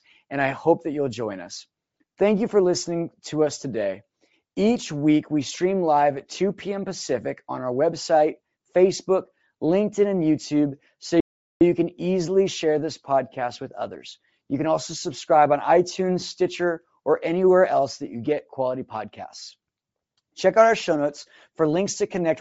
and I hope that you'll join us. Thank you for listening to us today. Each week, we stream live at 2 p.m. Pacific on our website, Facebook, LinkedIn, and YouTube so you can easily share this podcast with others. You can also subscribe on iTunes, Stitcher, or anywhere else that you get quality podcasts. Check out our show notes for links to connect